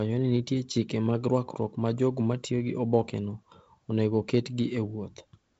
ni nitie chike mag rwakruok ma jogo ma tiyo gi obokeno onego oketgi e wuoth.